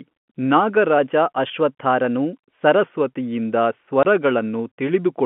ನಾಗ ರಾಜ ಅಶ್ವತ್ಥಾರನು ಸರಸ್ವತಿಯಿಂದ ಸ್ವರಗಳನ್ನು